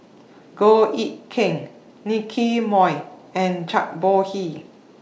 Goh Eck Kheng Nicky Moey and Zhang Bohe